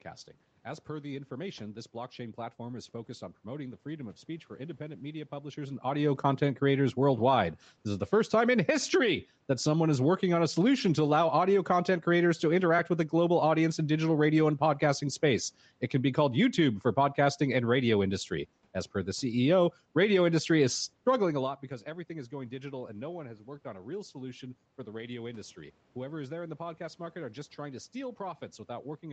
podcasting. As per the information, this blockchain platform is focused on promoting the freedom of speech for independent media publishers and audio content creators worldwide. This is the first time in history that someone is working on a solution to allow audio content creators to interact with a global audience in digital radio and podcasting space. It can be called YouTube for podcasting and radio industry. As per the CEO, radio industry is struggling a lot because everything is going digital and no one has worked on a real solution for the radio industry. Whoever is there in the podcast market are just trying to steal profits without working